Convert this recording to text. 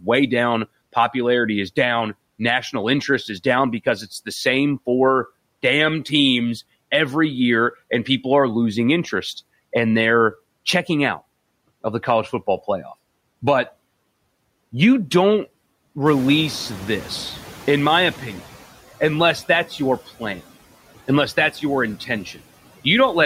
way down. Popularity is down. National interest is down because it's the same four damn teams every year, and people are losing interest and they're checking out of the college football playoff. But you don't release this, in my opinion, unless that's your plan, unless that's your intention. You don't let